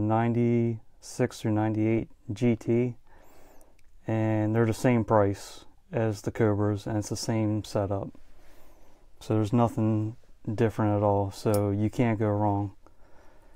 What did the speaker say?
90 6 through 98 GT and they're the same price as the Cobras and it's the same setup so there's nothing different at all so you can't go wrong